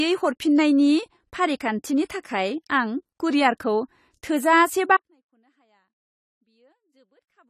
हरफिन्नायनि फारिखान्थिनि थाखाय आं कुरियारखौ थोजासे